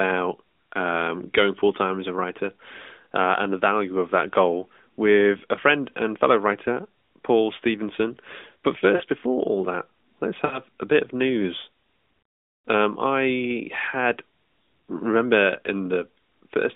about um, going full time as a writer uh, and the value of that goal with a friend and fellow writer, Paul Stevenson. But first, before all that, let's have a bit of news. Um, I had remember in the first